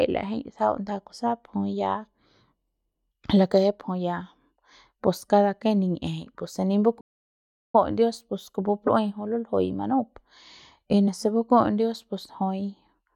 la'ejei sau nda kusap jui ya lakejep jui ya pus kada kien nin'ieje pus se nip baku'uts dios pus kupu lu'ui jui luljui manup y nese baku'uts dios pus jui